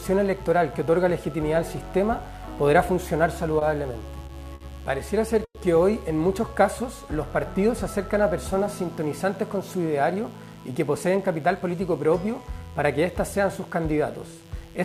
electoral que otorga legitimidad al sistema podrá funcionar saludablemente. Pareciera ser que hoy, en muchos casos, los partidos se acercan a personas sintonizantes con su ideario y que poseen capital político propio para que éstas sean sus candidatos.